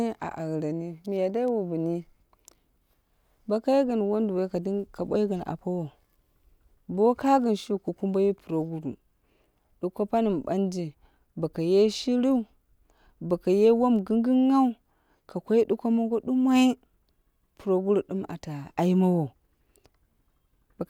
a aureni miya dai wu bini. Bo kai gin wondiwoi ka ɓoi gin apowo. Bo ka gin shiu ku kumbe yi puroguru. Duko pani mi banje boko ye shiriu, boko ye wom gingginghau ka koi ɗuko mongo ɗumoi puroguru dim ate aimowo. Bo